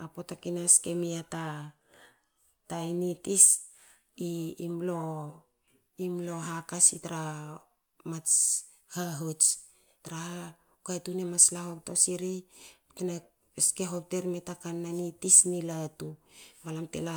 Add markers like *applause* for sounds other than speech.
na pota ka ske mialu ta yena i tis i mlo *unintelligible* haka si tra mats hahots traha katun e mas la hobto siri kna ske hobto erma ta kannan i latu ni tis. balam te la